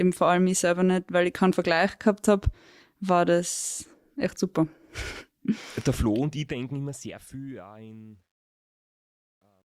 eben vor allem ich selber nicht, weil ich keinen Vergleich gehabt habe, war das echt super. Der Flo und ich denken immer sehr viel auch in äh,